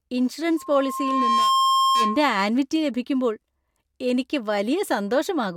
insurance പോളിസിയിൽ നിന്ന് എന്‍റെ ആന്വിറ്റി ലഭിക്കുമ്പോൾ എനിക്ക് വലിയ സന്തോഷമാകും